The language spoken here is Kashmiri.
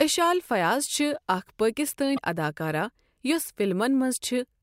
اسشال فیاض چھِ اَکھ پاکِستٲنؠ اَداکارہ یۄس فِلمَن مَنٛز چھِ